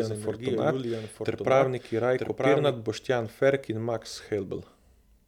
za energijo Julijan Fortunat ter pravniki Rajko Pirnat, Boštjan Ferk in Maks Helbl.